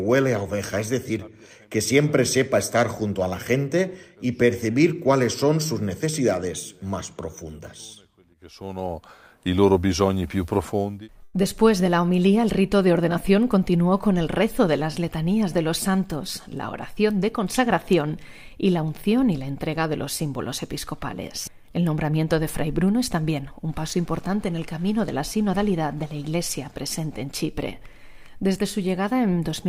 huele a oveja, es decir, que siempre sepa estar junto a la gente y percibir cuáles son sus necesidades más profundas son Después de la homilía, el rito de ordenación continuó con el rezo de las letanías de los santos, la oración de consagración y la unción y la entrega de los símbolos episcopales. El nombramiento de Fray Bruno es también un paso importante en el camino de la sinodalidad de la Iglesia presente en Chipre. Desde su llegada en